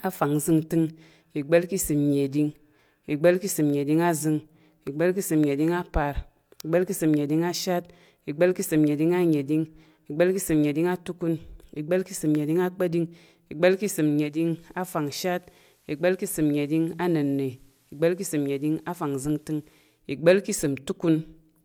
afangzəngtəng, ìgbá̱l ka̱ ìsəm nnəɗing, ìgbá̱l ka̱ ìsəm nnəɗing azəng, ìgbá̱l ka̱ ìsəm nnəɗing apar, ìgbá̱l ka̱ ìsəm nnəɗing ashaɗing, ìgbá̱l ka̱ ìsəm nnəɗing anənɗing, ìgbá̱l ka̱ ìsəm nnəɗing atukun, ìgbá̱l ka̱ ìsəm nnəɗing akpa̱ɗing, ìgbá̱l ka̱ ìsəm nnəɗing afangshat, ìgbá̱l ka̱ ìsəm nnəɗing annəna̱, ìgbá̱l ka̱ ìsəm nnəɗing afangzəngtəng, ìgbá̱l ka̱ ìsəm tukun,